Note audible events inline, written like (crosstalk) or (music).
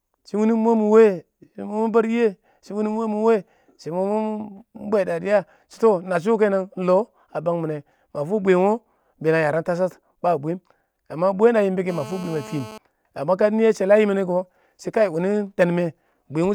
shɪ ma wom teamer ma wɔɔm naa mwɛ shɪ wuni mʊ mɪ wɛ? shɪ wuni mʊ mɪ wa? shɪ ma mɪ bweda shɪ tɔ iɪng natshu iɪng longɪm a bangmine ma fu bwaee wo iɪng been a yaran tashara ba bwiim (unintelligible) bween da a yɪmba kɛ ma fu bwiim a fɪm nɪ wʊ shɛlɛ a lang nɛ kɪ ma fu shɪ kaɪ iɪng bwiin wʊshɛ